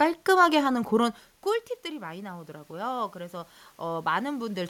깔끔하게 하는 그런 꿀팁들이 많이 나오더라고요. 그래서, 어, 많은 분들,